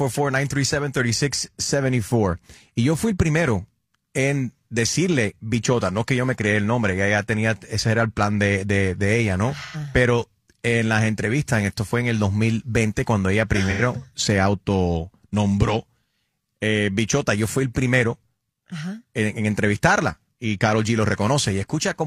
844-937-3674. Y yo fui el primero en decirle bichota, no que yo me creé el nombre, que ella tenía, ese era el plan de, ella, ¿no? Pero en las entrevistas, esto fue en el 2020, cuando ella primero se autonombró eh, bichota, yo fui el primero En, entrevistarla y Carol G lo reconoce y escucha